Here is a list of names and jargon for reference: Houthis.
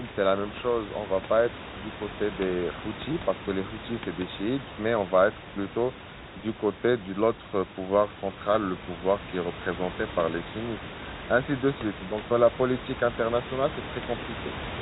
c'est la même chose. On va pas être du côté des Houthis, parce que les Houthis, c'est des chiites, mais on va être plutôt du côté de l'autre pouvoir central, le pouvoir qui est représenté par les sunnites. Ainsi de suite. Donc, dans la politique internationale, c'est très compliqué.